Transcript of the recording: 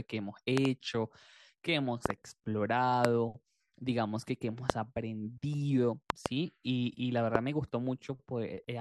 qué hemos hecho, qué hemos explorado, digamos que qué hemos aprendido, ¿sí? Y, y la verdad me gustó mucho poder eh,